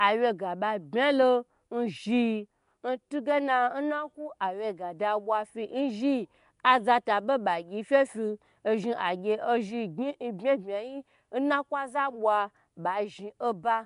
awye ga ba bmalo zhn ntigena na kwo awegada bwafi nzhi aza ba ba ba gyi fefin azhi agye ozhi gyn nbma bma yi nnakwa za bwa ba zhi pba